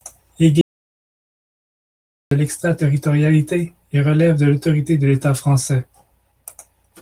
Église l'extraterritorialité et relèvent de l'autorité de l'État français.